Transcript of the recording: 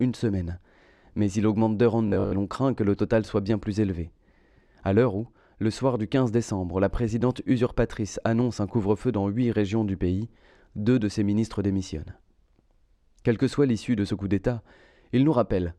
une semaine. Mais il augmente d'heure en heure et l'on craint que le total soit bien plus élevé. À l'heure où, le soir du 15 décembre, la présidente usurpatrice annonce un couvre-feu dans huit régions du pays, deux de ses ministres démissionnent. Quelle que soit l'issue de ce coup d'État, il nous rappelle